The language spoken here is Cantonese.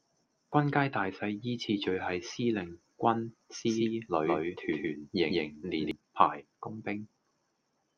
軍階大細依次序係司令,軍,師,旅,團,營,連,排,工兵